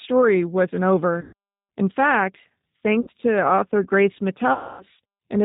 story wasn't over. In fact, thanks to author Grace Metalious, in a